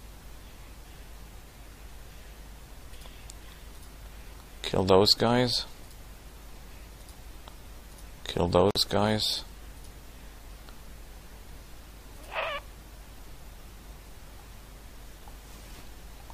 Kill those guys. Kill those guys.